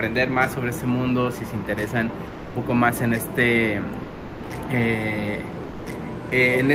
aprender más sobre este mundo, si se interesan un poco más en este... Eh, en